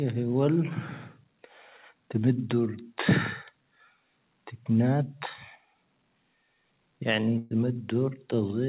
ⵀⴻ ⵡⴰⵍ ⵜⵉⵎⴻⴷⴷoⵔⵜ ⵜⴻⴽⵉⵏⴰⵜ, ⵢⴰⵏⵢⵉ ⵜⵉⵎⴻⴷⴷoⵔⵜ ⵜⴰⵣⵉⵔⴻ